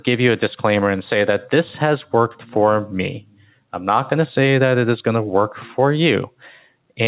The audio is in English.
give you a disclaimer and say that this has worked for me i'm not going to say that it is going to work for you